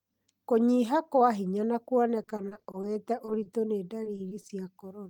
Kũnyiha kwa hinya na kũonekana ũgĩte ũritũ nĩ ndariri cia corona.